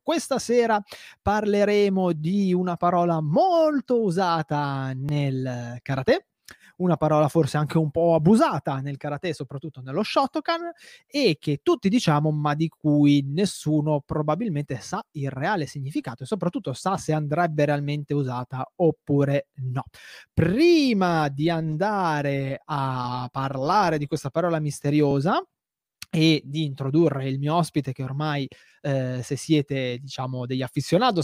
Questa sera parleremo di una parola molto usata nel karate una parola forse anche un po' abusata nel karate, soprattutto nello Shotokan, e che tutti diciamo, ma di cui nessuno probabilmente sa il reale significato e soprattutto sa se andrebbe realmente usata oppure no. Prima di andare a parlare di questa parola misteriosa, e di introdurre il mio ospite che ormai eh, se siete diciamo degli aficionados